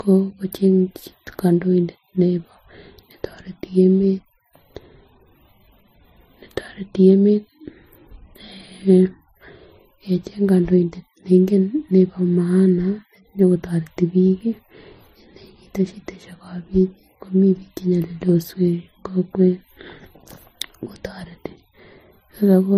ko kocheng chii kondoidet nebo netoreti emet netoreti emet eeh kecheng kondoindet neingen nebo maana nyokotoretin bik kii ndeite korikab bik komii bik chenyolildos wee en kokwet kotoreti Kobo